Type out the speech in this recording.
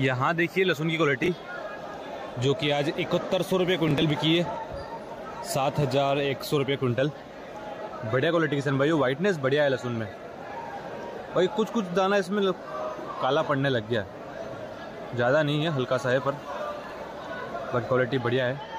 यहाँ देखिए लहसुन की क्वालिटी जो कि आज इकहत्तर सौ रुपये कुंटल बिकी है सात हज़ार एक सौ रुपये कुंटल बढ़िया क्वालिटी की सन भाई वाइटनेस बढ़िया है लहसुन में भाई कुछ कुछ दाना इसमें काला पड़ने लग गया है ज़्यादा नहीं है हल्का सा है पर बट क्वालिटी बढ़िया है